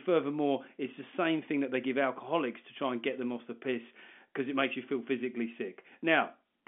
furthermore, it's the same thing that they give alcoholics to try and get them off the piss because it makes you feel physically sick. Now,